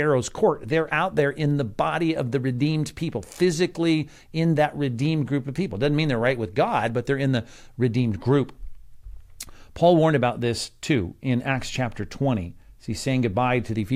Pharaoh's court. They're out there in the body of the redeemed people, physically in that redeemed group of people. Doesn't mean they're right with God, but they're in the redeemed group. Paul warned about this too in Acts chapter 20. As he's saying goodbye to the